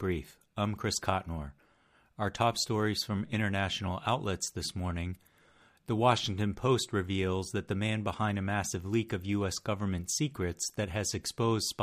Brief. I'm Chris Cotnor. Our top stories from international outlets this morning. The Washington Post reveals that the man behind a massive leak of U.S. government secrets that has exposed